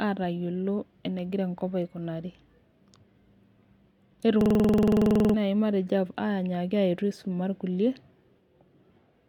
aatayiolo enegira enkop aikunari. netumoki naaji anyaki ayetu aisuma irkulie.